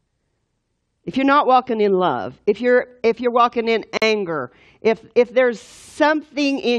If you're not walking in love, if you're if you're walking in anger, if if there's something in